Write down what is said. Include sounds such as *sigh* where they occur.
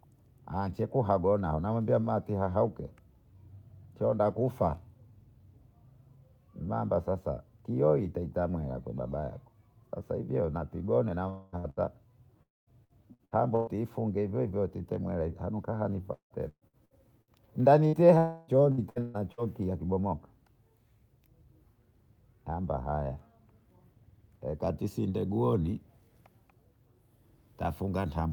*hesitation* Chegu hagona unamombea mati aheuke chonda kufa mamba sasa tioi taitamweha kweya baba yako saa hivi natigoni namwambia hata tambo twifunge hivyohivyo tetemuhe twelamka hitelamkwa hitanuka hanifwatele ndanicheahichoon hichoki nakibomoke tamaba haya hekatisindeguoni ntafunga tango